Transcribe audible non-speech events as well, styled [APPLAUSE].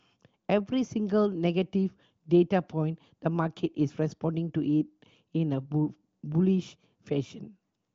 every single negative data point the market is responding to it in a [UNINTELLIGIBLE] bullish fashion